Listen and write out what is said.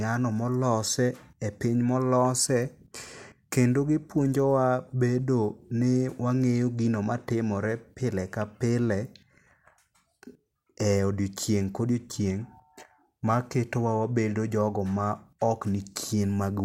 ng'ano molose, e piny molose. Kendo gipuonjowa bedo ni wang'eyo gino matimore pile ka pile e odiochieng' kodiochieng', ma ketowa wabedo jogo ma ok ni chien mag